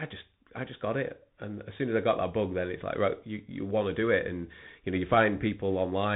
I just, I just got it and as soon as I got that bug, then it's like right, you, you want to do it, and you know you find people online,